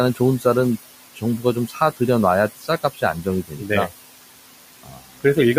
좋은 쌀은 정부가 좀 사들여 놔야 쌀값이 안정이 되니까. 네. 아. 그래서